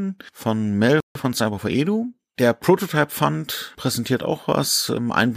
Von Mel von Cyber for Edu. Der Prototype Fund präsentiert auch was, ähm, Einblicke